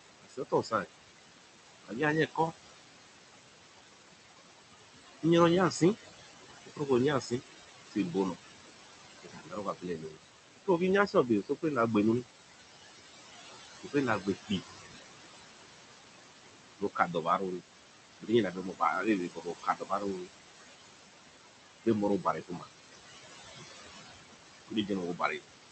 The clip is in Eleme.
Asin otor nsan eh ayen kor yoroyansin oporokoyansin sey bono berekena bele enu nor. Prekinyansi beh ku beh bah gbo enuree beh kuru ba gbe ekpee proka dobayoru oka dobaronu beh mari obari ppuma okuru jonru obari